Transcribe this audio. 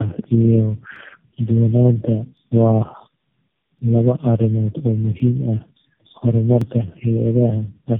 iyo kala duwanaanta waa laba arrimood oo muhiim u ah horumarka hay’adaha